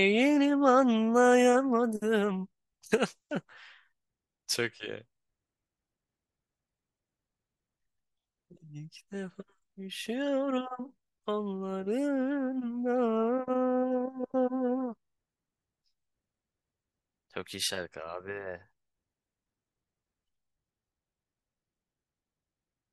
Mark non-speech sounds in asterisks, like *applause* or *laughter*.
neyinim anlayamadım. *laughs* Çok iyi. İlk defa düşüyorum onlarında. Çok iyi şarkı abi.